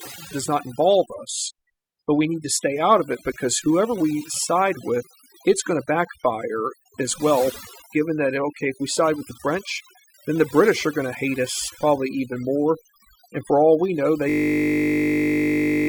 that does not involve us, but we need to stay out of it because whoever we side with, it's going to backfire as well, given that, okay, if we side with the French, then the British are going to hate us probably even more. And for all we know, they